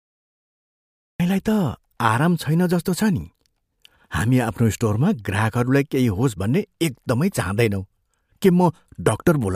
अहो, तपाईँलाई त आराम छैन जस्तो छ नि। हामी आफ्नो स्टोरमा ग्राहकहरूलाई केही होस् भन्ने एकदमै चाहँदैनौँ। के म डाक्टर बोलाऊँ?